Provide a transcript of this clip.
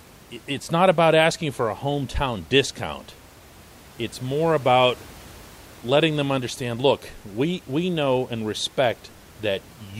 it's not about asking for a hometown discount. It's more about letting them understand, look, we we know and respect that